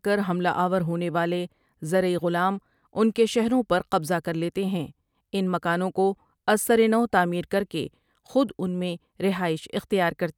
آکر حملہ آور ہونے والے زرعی غلام ان کے شہروں پر قبضہ کرلیتے ہیں ان مکانوں کو ازسر نو تعمیر کرکے خود ان میں رہائش اختیار کرتے